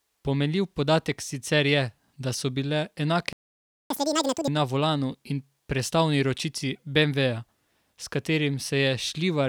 Pomenljiv podatek sicer je, da so bile enake sledi najdene tudi na volanu in prestavni ročici beemveja, s katerim se je Šljivar